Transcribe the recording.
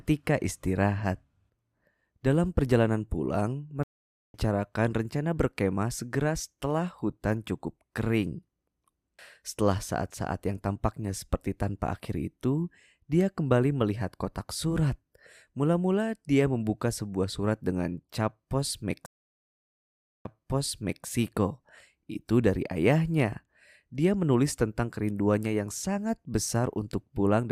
ketika istirahat. Dalam perjalanan pulang, mereka membicarakan rencana berkemah segera setelah hutan cukup kering. Setelah saat-saat yang tampaknya seperti tanpa akhir itu, dia kembali melihat kotak surat. Mula-mula dia membuka sebuah surat dengan cap pos Meksiko. Itu dari ayahnya. Dia menulis tentang kerinduannya yang sangat besar untuk pulang